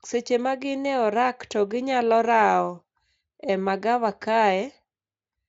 seche magine orak to ginyalo rao e magawa kae